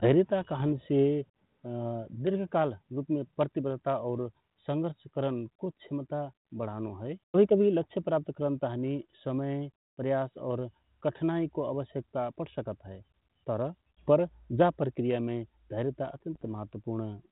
धर्यता कहनसे दिर्घकाल रूपमे प्रतिवद्धता संगत करनको क्षमता वढान हए । तहि कहि लक्ष्य प्राप्त करन ताँहि समय, प्रयास और कठिनइको आवश्यक्ता पड सकत हए । तर तर जा प्रप्तिमे धर्यता अत्यन्त महत्वपुर्ण